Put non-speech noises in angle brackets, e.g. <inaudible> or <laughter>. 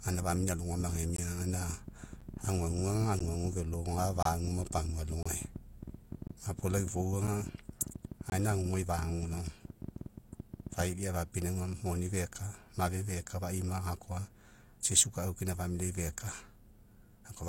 Gaina <unintelligible> alo agegama, gaina aguaguga aguagu velo. Ga faguoma pagua alogai. Gapuo lau ifou aga, gaina agugai fagu, faifea fapinauga, moni feka, mafe feka, faima gakoa, tsi suga aufakina familiai feka. <unintelligible>